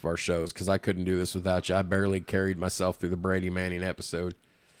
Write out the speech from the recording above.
of our shows because I couldn't do this without you. I barely carried myself through the Brady Manning episode.